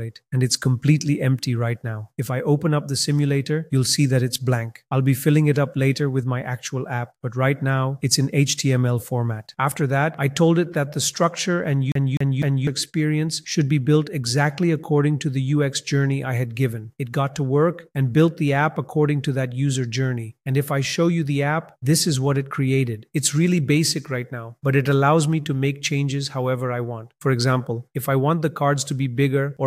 and it's completely empty right now. If I open up the simulator, simulator, you'll see that it's blank. I'll be filling it up later with my actual app, but right now it's in HTML format. After that, I told it that the structure and experience should be built exactly according to the UX journey I had given. It got to work and built the app according to that user journey. And if I show you the app, this is what it created. It's really basic right now, but it allows me to make changes however I want. For example, if I want the cards to be bigger or